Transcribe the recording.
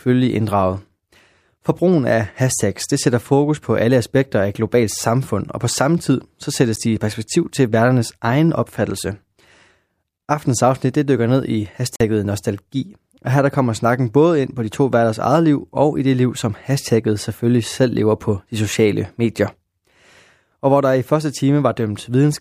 selvfølgelig inddraget. For brugen af hashtags, det sætter fokus på alle aspekter af et globalt samfund, og på samme tid så sættes de i perspektiv til verdens egen opfattelse. Aftens afsnit det dykker ned i hashtagget nostalgi, og her der kommer snakken både ind på de to værters eget liv og i det liv, som hashtagget selvfølgelig selv lever på de sociale medier. Og hvor der i første time var dømt videnskab